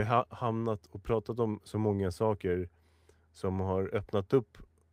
ju hamnat och pratat om så många saker som har öppnat upp